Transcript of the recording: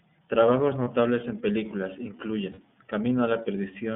Trabajos notables en películas incluyen "Camino a la perdición"